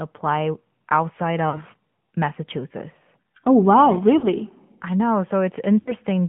apply outside of Massachusetts. Oh, wow, and really? I know. So it's interesting